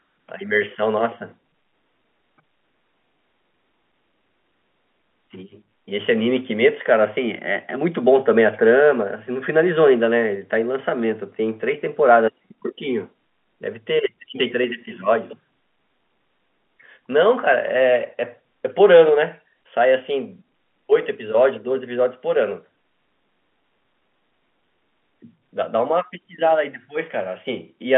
a imersão nossa. Sim. E esse anime Kimetsu, cara, assim, é, é muito bom também a trama, assim, não finalizou ainda, né? Ele tá em lançamento, tem três temporadas, assim, curtinho. Deve ter trinta e três episódios. Não, cara, é, é, é por ano, né? Sai assim, oito episódios, 12 episódios por ano. Dá, dá uma pesquisada aí depois, cara, assim. E